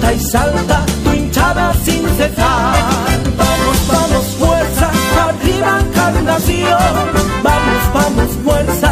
y salta, tu hinchada sin cesar.